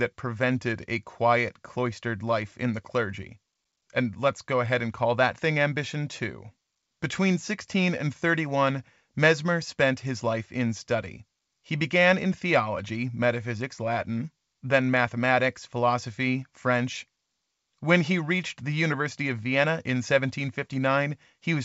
that prevented a quiet, cloistered life in the clergy. And let's go ahead and call that thing ambition, too. Between 16 and 31, Mesmer spent his life in study. He began in theology, metaphysics, Latin, then mathematics, philosophy, French, when he reached the University of Vienna in 1759, he was